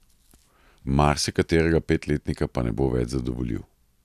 Marsikaterega petletnika pa ne bo več zadovoljil.